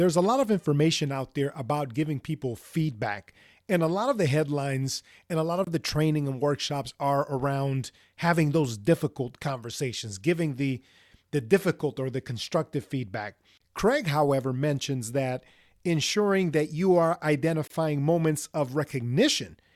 there's a lot of information out there about giving people feedback. And a lot of the headlines and a lot of the training and workshops are around having those difficult conversations, giving the the difficult or the constructive feedback. Craig, however, mentions that ensuring that you are identifying moments of recognition